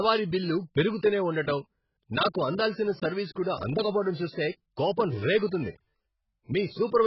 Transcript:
నెలవారీ బిల్లు పెరుగుతూనే ఉండటం, నాకు అందాల్సిన సర్వీస్ కూడా అందకపోవడం చూస్తే కోపం రేగుతుంది. మీ